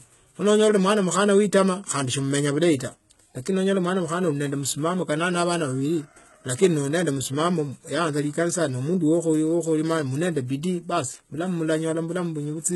shikhwitsa khumenya ninaye vulayi tawe. Kho, nokhava mwana mukhana nomba nokhava wokhuteshia. oenganga mundu ulinende heshima, mundu wachama likanisa, ne mundu wa ingo wavo wenye wenye khuteshe nomba wenya wuwenya khuteshela, ino na vandu vali nende luyali vaasi ondi witsakhunyola ni mumenyanga vulayi na maisha kenyu kolukhasi ketsa khuva amalayi, lakini nokhava vene vakhana vene valinetsitamaa vano hoo kidogo nenya khutsiayi nenyakhutsiayi nenya mbu lano kata sheteshi